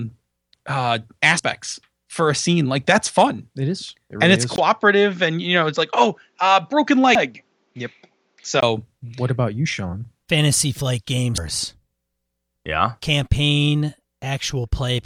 uh, aspects for a scene. Like that's fun. It is, it really and it's is. cooperative, and you know, it's like, oh, uh, broken leg, leg. Yep. So, what about you, Sean? Fantasy flight game, Wars. Yeah. Campaign, actual play